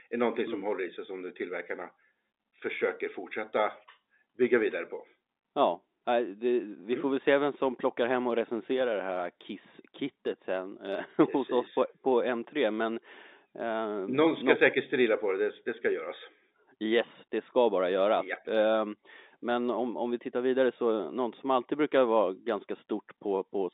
är någonting som mm. håller i sig som nu tillverkarna försöker fortsätta bygga vidare på. Ja, det, vi får väl se vem som plockar hem och recenserar det här Kiss-kittet sen eh, hos oss på, på M3. Men, eh, Någon ska nå säkert strila på det. det, det ska göras. Yes, det ska bara göras. Yeah. Eh, men om, om vi tittar vidare så något som alltid brukar vara ganska stort på, på